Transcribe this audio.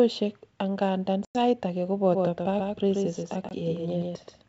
angandan sait agei koboto back braces ak yenyet